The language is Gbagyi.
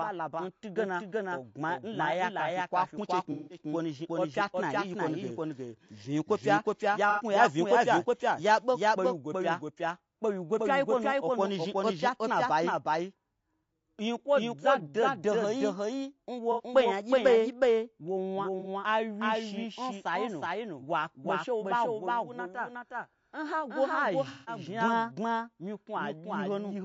ɓa'ɓa laɓa n tunge na ogbma n la yakafyi kwa knwuche knyi okwo nu zhni opya tnai yi n yi'yi kwo nuge vnyikwo pya. ya knwuya n vnyikwo pya yaɓe kpewyigwo pya. Kpewyigwo pya yi n kwonu okwonu zhni opya tnaba yi nyikwoza dohodohoi n wokpe nyagyi ɓeye wo wna awyi shi n sayi nu wakpe shewo ɓa gwo awyi wu nnata n ha gwo ha zhnagbma myiknwua gyihonu,